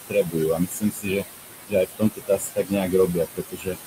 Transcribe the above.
potrebujú a myslím si, že že aj v tomto to asi tak nejak robia, pretože